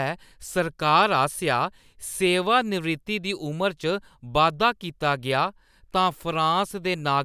सरकार आसेआ सेवानिवृत्ति दी उमरी च बाद्धा कीता गेआ तां फ्रांस दे